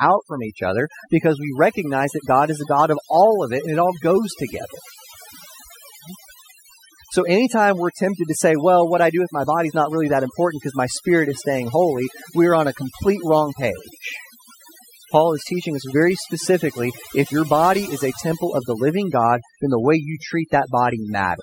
out from each other because we recognize that God is the God of all of it and it all goes together. So, anytime we're tempted to say, well, what I do with my body is not really that important because my spirit is staying holy, we're on a complete wrong page. Paul is teaching us very specifically if your body is a temple of the living God, then the way you treat that body